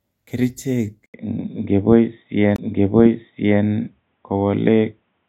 kericheg ngepoisyen kowolee kamuget ab